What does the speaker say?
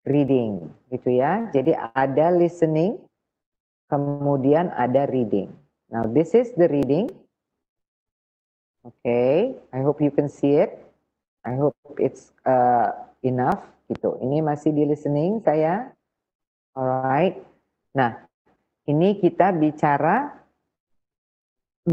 reading, gitu ya. Jadi ada listening, kemudian ada reading. Now this is the reading. Okay, I hope you can see it. I hope it's uh, enough gitu. Ini masih di listening saya. Alright. Nah, ini kita bicara